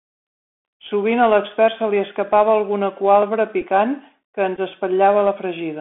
Sovint a l'expert se li escapava alguna cualbra picant que ens espatllava la fregida.